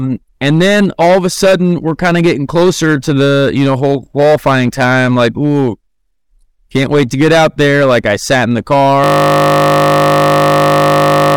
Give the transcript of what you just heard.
and then all of a sudden we're kind of getting closer to the you know whole qualifying time. Like, ooh, can't wait to get out there. Like I sat in the car. good.